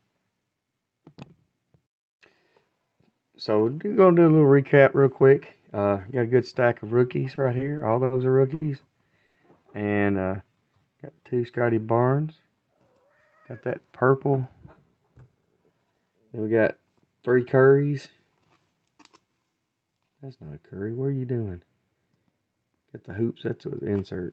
So we're going to do a little recap real quick. Uh, got a good stack of rookies right here. All those are rookies. And uh, got two Scottie Barnes. Got that purple. Then we got three Curries. That's not a curry. What are you doing? Get the hoops. That's what insert.